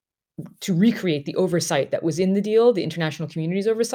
to recreate the oversight that was in the deal, the international community's oversight,